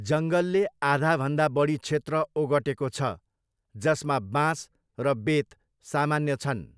जङ्गलले आधाभन्दा बढी क्षेत्र ओगटेको छ, जसमा बाँस र बेत सामान्य छन्।